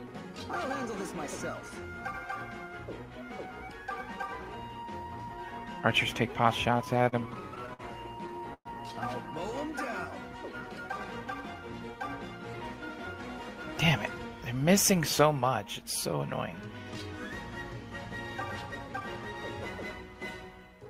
I'll handle this myself. Archers take pot shots at him. I'll mow him down. Damn it. They're missing so much. It's so annoying.